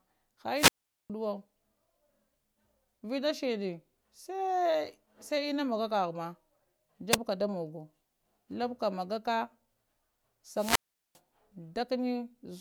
ha moggodowo vita shidda she ena magga kaha ma jeɓɓka da moggowo labka maggaka dakkni